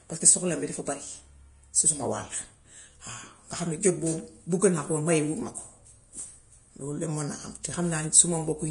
paska soxla bi dafa bari si suma wàlla. Waaw nga xam ni jot boobu bugg naa ko waaye mayehuy ma ko. Loolu du man a am te xam naa suma mbokkk yi